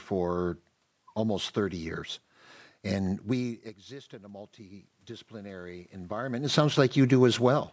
for almost 30 years. And we exist in a multidisciplinary environment. It sounds like you do as well.